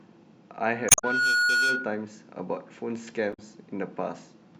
I had warned her several times about phone scams in the past